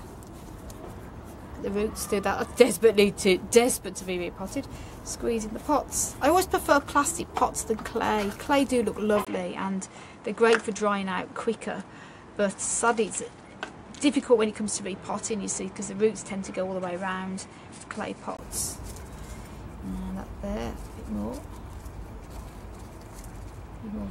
the roots do that. i desperately to, desperate to be repotted squeezing the pots. I always prefer plastic pots than clay. Clay do look lovely and they're great for drying out quicker but sadly it's difficult when it comes to repotting you see because the roots tend to go all the way around clay pots. And that there, a bit more. A bit more of